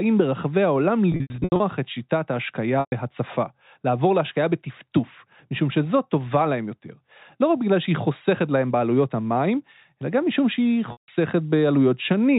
ברחבי העולם לזנוח את שיטת ההשקיה בהצפה, לעבור להשקיה בטפטוף, משום שזו טובה להם יותר. לא רק בגלל שהיא חוסכת להם בעלויות המים, אלא גם משום שהיא חוסכת בעלויות שנים,